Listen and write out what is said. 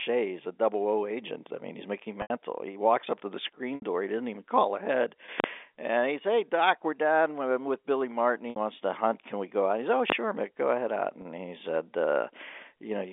He's a double O agent. I mean, he's Mickey Mantle. He walks up to the screen door. He doesn't even call ahead. And he's, hey, Doc, we're done with, with Billy Martin. He wants to hunt. Can we go out? He's, oh, sure, Mick, go ahead out. And he said, uh, you know, you